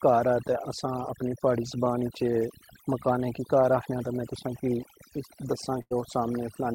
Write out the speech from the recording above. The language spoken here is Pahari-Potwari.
کھر اے تے آسا ں اپنی پہاڑی زبان اچ مکانِ کی کھر آخ نیا تے میں تساں کی دساں کے او سامنے فلاں